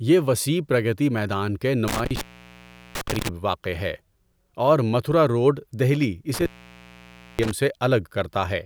یہ وسیع پرگتی میدان کے قریب واقع ہے اور متھرا روڈ، دہلی سے الگ کرتا ہے۔